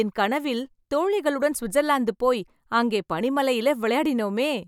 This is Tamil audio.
என் கனவில், தோழிகளுடன் ஸ்விட்ஸர்லாந்து போய், அங்கே பனி மலையில விளையாடினோமே...